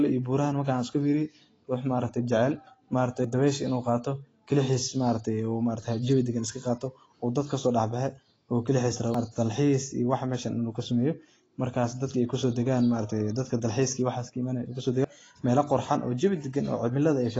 iyo burahan markan iskufiriye ruux maaaragte jecel in uu dawesha qatoo kalixis in uu jawi dagan iskaqato oo dadka kasodexbaxe oo kalixis rawo uu dalxis meeshan inu kasameya oo dadka kusodagan dadka dalxiis kaimanayin ey kusodagan, meela qurxan oo jawi dagan oo cimila